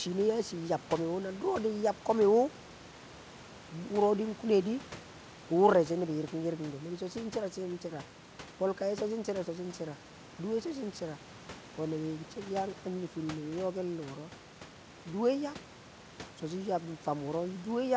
shine yashi yab ko̱mi̱ wu na yab komiwu wuro din kune di wurre she nibi yirkinde nibi so shen chira shin chi̱ ra duwe so̱ shin chira ko nibi yaa a furil wuro, duwe yab so shin yabkin fam wuro̱ na